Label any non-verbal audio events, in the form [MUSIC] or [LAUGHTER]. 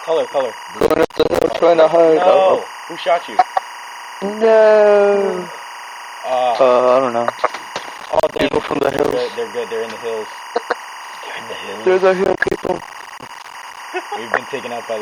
Color, color. Blue. Going up the hill, oh, trying to hide. No. Oh. Who shot you? No. Uh, uh, I don't know. Oh, dang. People from they're, the they're hills. Good. They're good. They're in the hills. They're in the hills. They're the hill people. [LAUGHS] We've been taken out by the